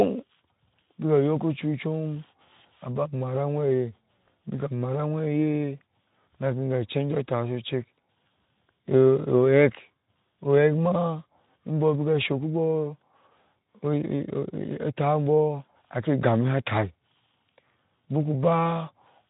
gon bikka yokko cucom, aba mara aweeye, bika mara weeye na cenja otasocek ohek ohekma bɔbika sokbɔ otabo ake gamiha ataa, bokuba